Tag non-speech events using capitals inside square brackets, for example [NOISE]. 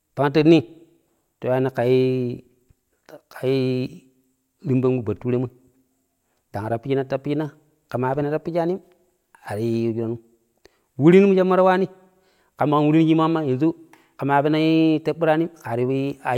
bangta ni ta yuwani ƙa ripan we Baturenmmo ndang tappicna-tappicna-ƙe ma peno tappichanim [HESITATION] wurinmo shimma ta wa nimmo, ƙama ƙan wurin shinnamu ƙamma yanzu ƙema peno teɓɓiranim ƙema yu